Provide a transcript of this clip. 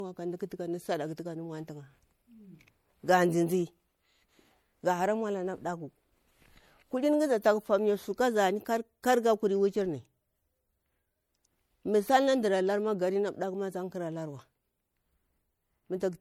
mda khatu apa sadaka kan mauntu'ya ga zinzi ga hara maula na ɗaku kalini gyaza tak famya su kaani karkar mi salni ɗalari gari na dak ta pulla sani wa mu tak